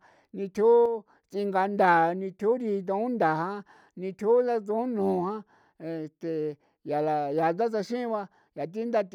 ni thu thinga nthaa ni to rianda thaa ni tjo suan nua este yaa la nda taxin ba yaa ti nthia